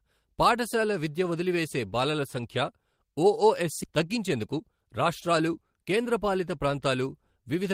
పాఠశాల విద్య వదిలి వేసే బాలల సంఖ్య ఒఒఎస్ సి తగ్గించేందుకు రాష్ర్టాలు, కేంద్రపాలిత ప్రాంతాలు వివిధ